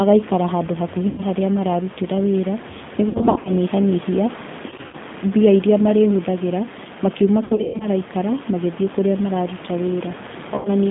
magaikara handũ hakuhĩ harĩa mararutĩra wĩra nĩguo makanyihanyihia mbia iria marĩhũthagĩra makiuma kũrĩa maraikara magĩthiĩ kũrĩa mararuta wĩra. Ona